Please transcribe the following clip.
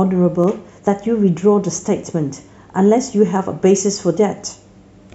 honourable that you withdraw the statement unless you have a basis for that